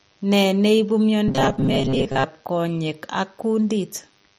Nee neibu miondab meelik ab konyek ak kundit